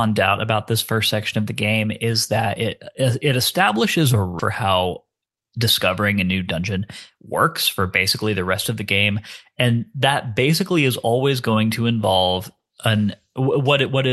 doubt about this first section of the game is that it it establishes a rhythm for how discovering a new dungeon works for basically the rest of the game and that basically is always going to involve an what it, what